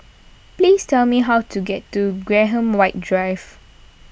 please tell me how to get to Graham White Drive